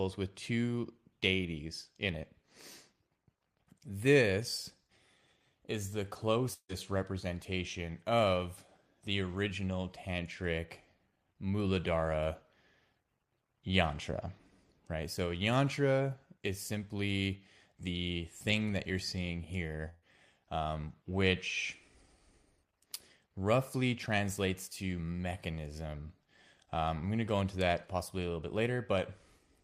with two deities in it. This is the closest representation of the original tantric Muladhara yantra, right? So yantra is simply the thing that you're seeing here um, which roughly translates to mechanism. Um, I'm going to go into that possibly a little bit later, but